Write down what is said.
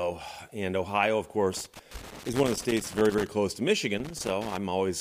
and Ohio, of course, is one of the states very, very close to Michigan, so I'm always